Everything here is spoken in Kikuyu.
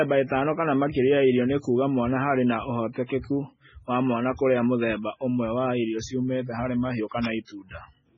ĩtano kana makĩria ya irio nĩ kuuga mwana harĩ na ũhotekeku wa mwana kũrĩa mũthemba ũmwe wa irio ciumĩte hari mahiũ kana itunda